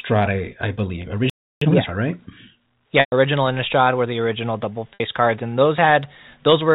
I, I believe, original Innistrad, yeah. right? Yep, original Innistrad were the original double-faced cards, and those had those